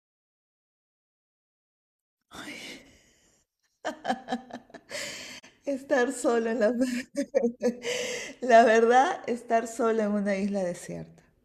Estar solo en la... La verdad, estar solo en una isla desierta.